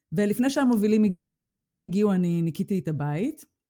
ולפני שהמובילים הגיעו, אני ניקיתי את הבית,